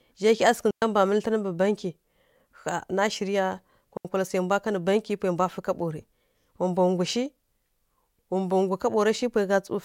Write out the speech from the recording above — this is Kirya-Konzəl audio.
zhai hya sǝghǝ mbwa mǝlǝ thlǝnǝ mbǝ bankyi. Ƙha na shirǝ ya konkwala sai mbwa kanǝ bankyi pwai mbwa nggu kaɓo rǝ. Wa mbwa nggu shi, wa mbwa nggu kaɓo ra shi pwai gha tsǝw